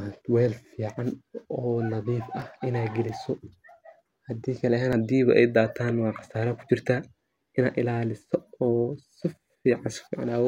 weel fican oo nadhiif aah inas giliiso hadii kalee ay aheen hadii ay daatan wa qasaara aa kujurta ina ilalisa oo safican uga